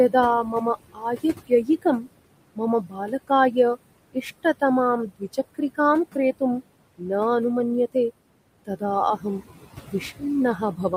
यदा मम आयव्ययिकं, मम बालकाय इष्टतमां द्विचक्रिकां क्रेतुं न अनुमन्यते तदा अहं विषण्णः भवामि।